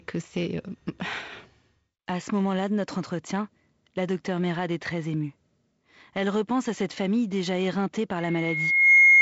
que c'est... Euh, à ce moment-là de notre entretien, la docteure Mérad est très émue. Elle repense à cette famille déjà éreintée par la maladie,